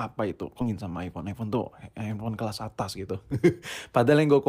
apa itu kok dibandingin sama iPhone iPhone tuh iPhone kelas atas gitu padahal yang gue